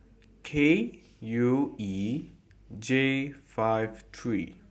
K U E J five three